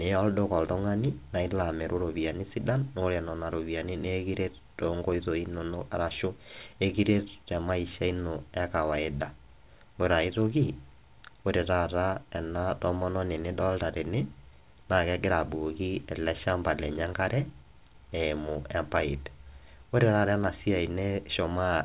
iya oltung'ani olduka naa ilo amiru iropiani sidain, naa ore nena ropiani nekiret too inkoitoi kumok ashu nekiret too inkoitoi e kawaida[cs. Ore ai toki, ore taata ena tomononi nidolita tene, naa kegira abukoki ele shamba lenye enkare eimu empaip, ore taata ena siai meshomo